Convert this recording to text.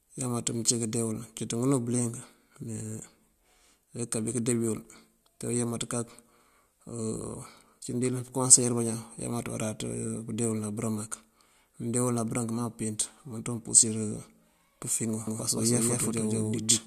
Uyámat uncí kandee wul, cíţ ngënú bëliyëng, mënká bí këndee bí wël. Te uyámat kak, uncí yëlan kankoŋëseyir bañaan, uyámat uwaráţ kandeena mul bërëm mak. Mëndee mul ná bërëm akëmaŋ kepíinţ umënţ wun apursir pëfíiŋu pasëk uyafant ajá udíit